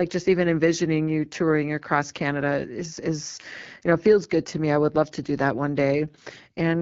like just even envisioning you touring across Canada is, is, you know, feels good to me. I would love to do that one day. And